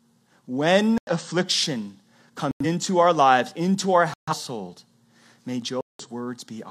when affliction comes into our lives, into our household. May Job's words be